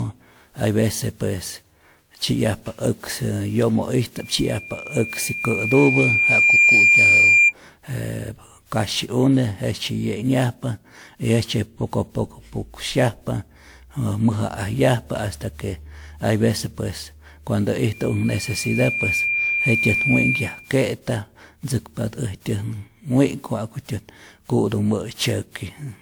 hay vece pues tzyi'yajpa äksi yomo'ista'p, tzyi'yajpa äksi kä'tupä ja'ku ku'tyaju je kasyi'une', jejtzye ye'nhyajpa y jejtzye poco apoco puksyajpa, jä mäja'ajyajpa hasta que hay veces pues cuando ijtu'äk necesidad pues jetyät wi'nhkyajke'ta, ntzäkpatät äjtyät wi'k'ku ja'kutyät nku'tu mä'tzyäki.